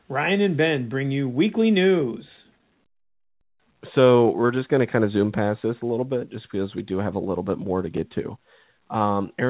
Ryan and Ben bring you weekly news. So we're just going to kind of zoom past this a little bit, just because we do have a little bit more to get to. Um, Aaron